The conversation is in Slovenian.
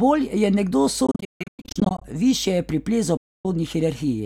Bolj je nekdo sodil krivično, višje je priplezal sodni hierarhiji.